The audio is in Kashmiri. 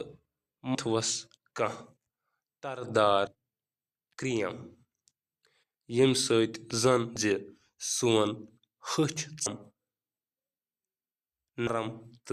نِش بچاو، سیٚٹھا آب